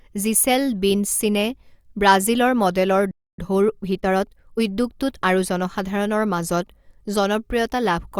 Gisele বিণ্ডচিনে ব্ৰাজিলৰ মডেলৰ ঢৌৰ ভিতৰত উদ্যোগটোত আৰু জনসাধাৰণৰ মাজত জনপ্ৰিয়তা লাভ